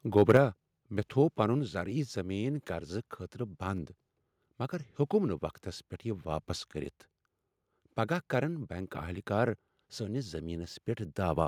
گو٘برا، مےٚ تھوو پنُن زرعی زمین قرضہٕ خٲطرٕ بند مگر ہیوکُم نہٕ وقتس پیٹھ یہِ واپس کٔرتھ ۔ پگاہ كرن بینك اہلکار سٲنِس زمیننس پیٹھ دعوا۔